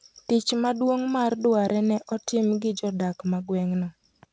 Tich maduong' mar dware ne otim gi jodak ma gweng'no.